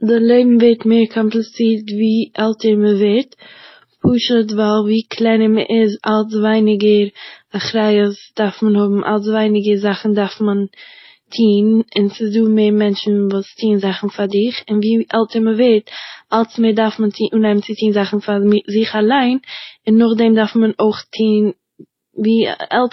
דער לעבן ווערט מער קאמפליצירט ווי עלטער מען ווערט, פשוט ווייל, ווי קלענער מען איז - אלץ ווייניגער אחריות דארף מען האבן, אלץ ווייניגער זאכן דארף מען טוהן, און ס'איז דא מער מענטשן וואס טוהען זאכן פאר דיר, און ווי עלטער מען ווערט - אלץ מער דארף מען טוהן- אנהייבן צו טוהן זאכן פאר זיך אליין, און נאכדעם דארף מען אויך טוהן, ווי